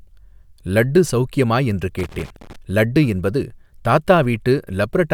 லட்டு சௌக்கியமா, என்று கேட்டேன், லட்டு என்பது, தாத்தா வீட்டு, லப்ரடார்